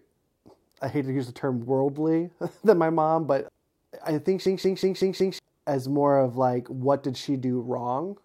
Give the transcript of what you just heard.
I hate to use the term worldly than my mom, but I think she as more of like, what did she do wrong?